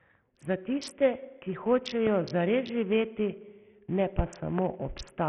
Za tiste, ki hočejo zares živeti, ne pa samo